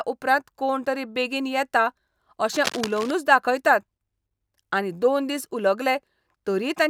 उपरांत कोणतरी बेगीन येता अशें उलोवनूच दाखयता आनी दोन दीस उलगले तरीय